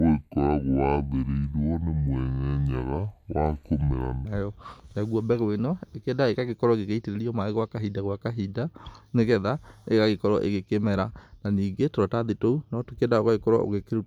ũgĩkoragwo wathĩrĩirio nĩ mwene Nyaga wa kũmera nayo. Naguo mbegũ ĩno ĩkĩendaga ĩgakorwo ĩgĩitĩrĩrio maĩ gwa kahinda gwa kahinda, nĩgetha ĩgagĩkorwo ĩgĩkĩmera. Na ningĩ tũratathi tũu no tũkĩendaga ũgakorwo kũruta